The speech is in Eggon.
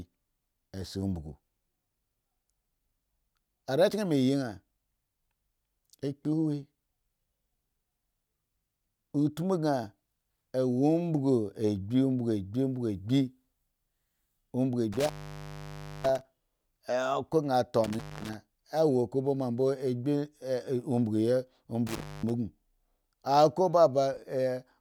are chen me yi nga a kpu huhi utmu gan a wo umbugo umbugo abbi umbugo agbi oko gan a taoming awo kobo mambo ombugo ombugo oboh a kobo aba.